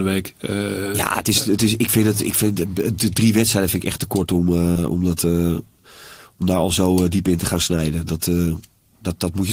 week. ja, het is, het is, ik vind het, ik vind de drie wedstrijden vind ik echt te kort om, om, dat, om daar al zo diep in te gaan snijden. Dat, dat, dat moet je